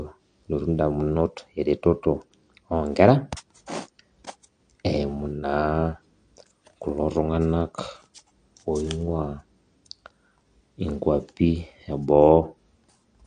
eretoto onkera eimu na kulo tunganak oingua nkwapi eboo